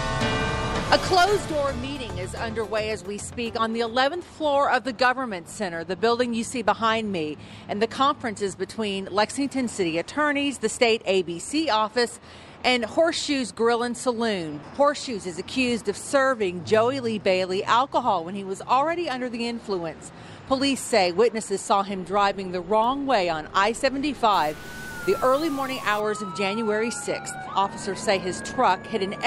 noon. A closed door meeting is underway as we speak on the 11th floor of the Government Center, the building you see behind me. And the conference is between Lexington City Attorneys, the state ABC office, and Horseshoes Grill and Saloon. Horseshoes is accused of serving Joey Lee Bailey alcohol when he was already under the influence. Police say witnesses saw him driving the wrong way on I 75 the early morning hours of January 6th. Officers say his truck hit an